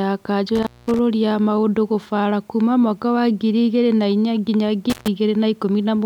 ya kanjũ bũrũri ya maũndũ gũbaara kuuma mwaka wa ngirĩ igĩrĩ na inya nginya ngirĩ igĩrĩ na ikũmi na